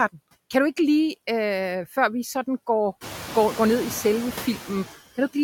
har den. Kan du ikke lige, øh, før vi sådan går, går, går ned i selve filmen, kan du ikke lige